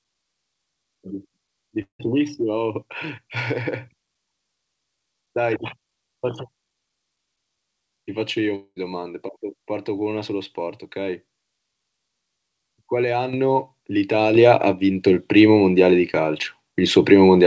Difficilissimo. Dai, ti faccio ti faccio io un domande. Parto, parto con una sullo sport, ok? In Quale anno l'Italia ha vinto il primo mondiale di calcio? Il suo primo mondiale